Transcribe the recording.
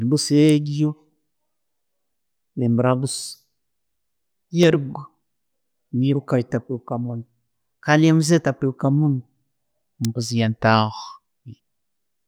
embuuzi egyo endwaniisa, yo teturuka munno, kandi embuuzi etatuuruka munno, embuzi yaataha